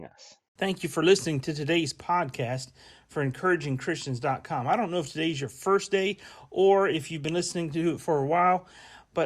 us. Thank you for listening to today's podcast for encouragingchristians.com. I don't know if today's your first day or if you've been listening to it for a while,